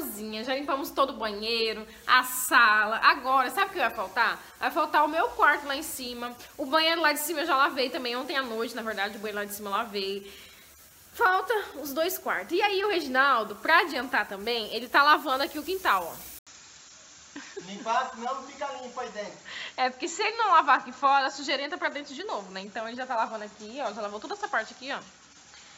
cozinha, já limpamos todo o banheiro, a sala. Agora, sabe o que vai faltar? Vai faltar o meu quarto lá em cima. O banheiro lá de cima eu já lavei também ontem à noite, na verdade, o banheiro lá de cima eu lavei. Falta os dois quartos. E aí o Reginaldo, pra adiantar também, ele tá lavando aqui o quintal, ó. Limpar, senão fica limpo aí dentro. É, porque se ele não lavar aqui fora, a sujeira entra pra dentro de novo, né? Então ele já tá lavando aqui, ó. Já lavou toda essa parte aqui, ó.